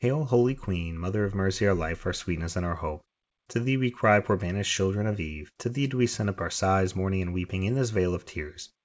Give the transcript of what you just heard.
Hail, Holy Queen, Mother of mercy, our life, our sweetness, and our hope. To thee we cry, poor banished children of Eve. To thee do we send up our sighs, mourning and weeping, in this vale of tears.